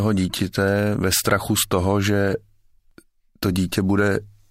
toho dítěte ve strachu z toho, že to dítě bude